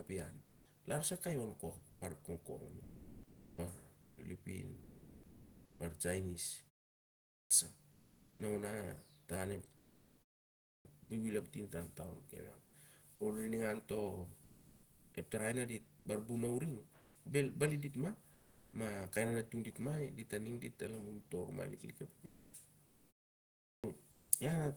api i an. Lar sa kai on kok. Kongkong ning kai. Pillippins ap bar sanis sa lar na ta buibui lamtin ta an tuan kavieng. Bar bun na uring buli dit ma kai nanatan dit ma dit aning dit alaun toh rumai liklik anun ia a